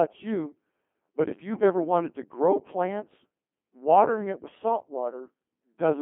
about you, but if you've ever wanted to grow plants, watering it with salt water doesn't